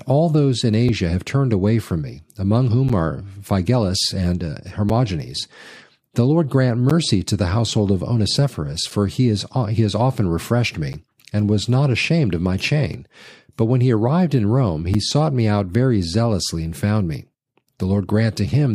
all those in Asia have turned away from me, among whom are Phygellus and uh, Hermogenes. The Lord grant mercy to the household of Onesiphorus, for he, is, he has often refreshed me, and was not ashamed of my chain. But when he arrived in Rome, he sought me out very zealously and found me. The Lord grant to him